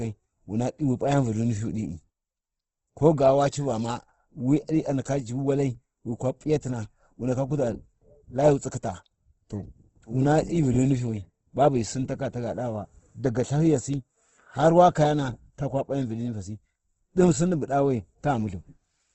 wuna ɗi wi p’a yan Vulu nufyu ɗi’i. Koga wa civa ma wi a ndaka ʒhu walai, wi kwa p’iyatina wu ndaka kuʒa Layau tsikhita, to wu na hyi Vulu nufyiwi, babu ghi sinni lakaa taba ɗava ghi Lthahyiyasi har wa kayana,a ta kwan yan Vula nufyesi, Sina Sinni buɗa we, ta mulhau.